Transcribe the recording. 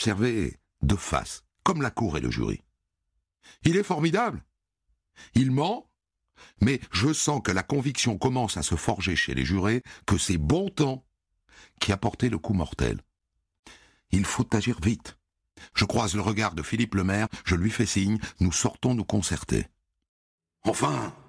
l'observer de face, comme la cour et le jury. Il est formidable. Il ment, mais je sens que la conviction commence à se forger chez les jurés que c'est bon temps qui a porté le coup mortel. Il faut agir vite. Je croise le regard de Philippe Lemaire, je lui fais signe, nous sortons nous concerter. Enfin,